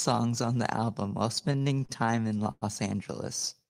songs on the album while spending time in Los Angeles.